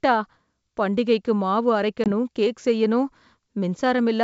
பண்டிகைக்கு மாவு அரைக்கணும், கேக் செய்யணும். மின்சாரம்